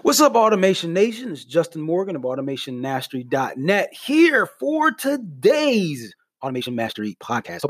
What's up, Automation Nation? It's Justin Morgan of AutomationMastery.net here for today's Automation Mastery podcast. Hope